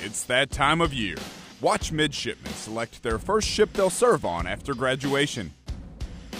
It's that time of year. Watch midshipmen select their first ship they'll serve on after graduation.